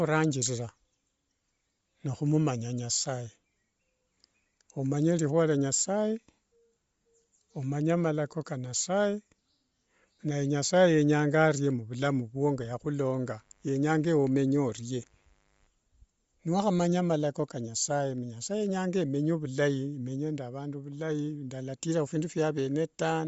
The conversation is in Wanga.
shiokhuranjirira nokhumumanya nyasaye. Omanye likhua lia nasaye, omanye malako kanasaye na nasaye yenyanga arie muvulamu vwao kiyakhulonga yenyanga ewe omenye orie. Niwakhamanya malako ka nasaye mbu nyasaye nyenyanga menye vulai, menye nende avandu vilai ndaratira khuphindu phwavene taa